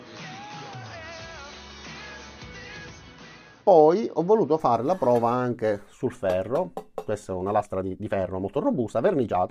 Poi ho voluto fare la prova anche sul ferro, questa è una lastra di, di ferro molto robusta, verniciata,